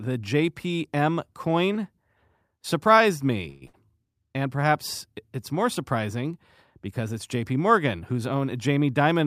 the JPM coin, surprised me. And perhaps it's more surprising because it's JP Morgan, whose own Jamie Dimon